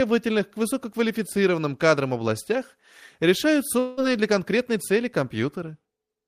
требовательных к высококвалифицированным кадрам областях решают созданные для конкретной цели компьютеры.